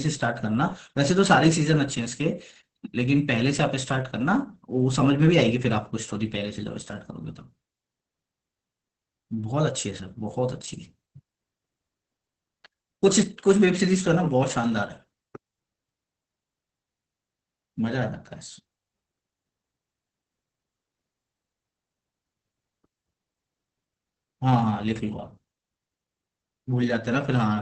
से स्टार्ट करना वैसे तो सारे सीजन अच्छे हैं इसके लेकिन पहले से आप स्टार्ट करना वो समझ में भी आएगी फिर आपको स्टोरी पहले से जब स्टार्ट करोगे तब बहुत अच्छी है सर बहुत अच्छी है कुछ कुछ वेब सीरीज तो है ना बहुत शानदार है मजा आ जाता है हाँ हाँ लिख लो आप भूल जाते हैं ना फिर हाँ